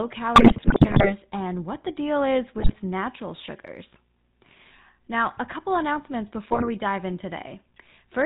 calorie sweeteners, and what the deal is with natural sugars. Now, a couple announcements before we dive in today. First